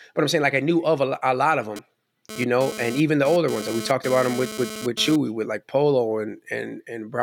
but I'm saying like I knew of a, a lot of them, you know, and even the older ones. Like we talked about them with with with Chewy, with like Polo and and and